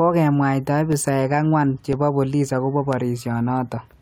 Kokemwoito abisayek ang'wan chebo bolis akobo barisyenoto